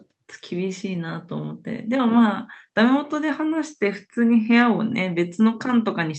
と厳しいなと思って。でもまあ、ダメ元で話して普通に部屋をね、別の館とかにし